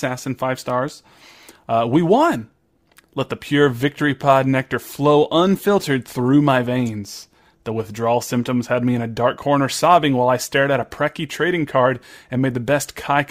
assassin, five stars. Uh, we won. Let the pure Victory Pod nectar flow unfiltered through my veins. The withdrawal symptoms had me in a dark corner sobbing while I stared at a Preki trading card and made the best Kai